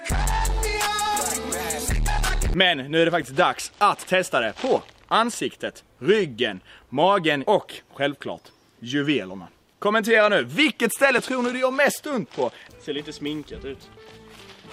Men nu är det faktiskt dags att testa det på ansiktet, ryggen, magen och självklart juvelerna. Kommentera nu, vilket ställe tror ni det gör mest ont på? ser lite sminkat ut.